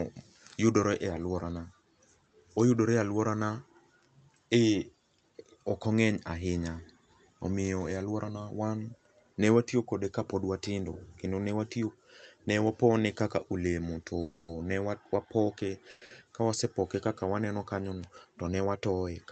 yudore e aluorana. Oyudoree aluorana ,eeh, ok ongeny ahinya, omiyo e aluorana wan ne watiyo kode kapod watindo kendo ne watiyo, ne wapone kaka olemo tone wapoke, ka wasepoke kaka waneno kanyo no tone watoye, ka